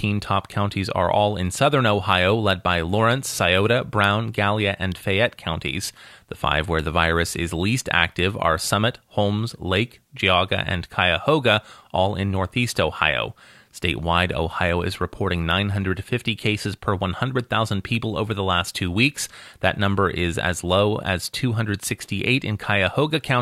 top counties are all in southern Ohio, led by Lawrence, Scioto, Brown, Gallia, and Fayette counties. The five where the virus is least active are Summit, Holmes, Lake, Geauga, and Cuyahoga, all in northeast Ohio. Statewide, Ohio is reporting 950 cases per 100,000 people over the last two weeks. That number is as low as 268 in Cuyahoga